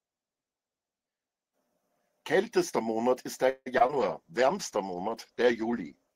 Kältester Monat ist der Januar, wärmster Monat der Juli.